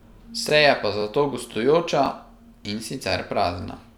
Se je pa zato gostujoča, in sicer prazna.